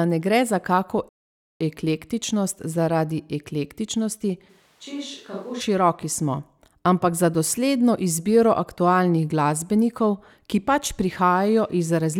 ne gre za kako eklektičnost zaradi eklektičnosti, češ kako široki smo, ampak za dosledno izbiro aktualnih glasbenikov, ki pač prihajajo iz